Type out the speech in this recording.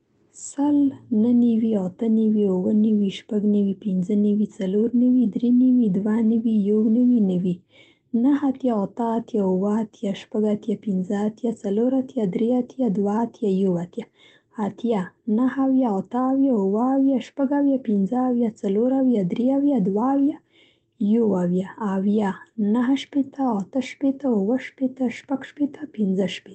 سل نهه نوي اته نوي اووه نوي شپږ نوي پنځه نوي څلور نوي درې نوي دوه نوي يو نوي نوي نهه اتيا اته اتيا اووه اتيا شپږ اتيا پنځه اتيا څلور اتيا درې اتيا دوه اتيا يو اتيا اتيا نهه اويا اته اويا اووه اويا شپږ اويا پنځه اويا څلور اويا درې اويا دوه اويا يو اويا اويا نهه شپېته اته شپېته اووه شپېته شپږ شپېته پنځه شپېته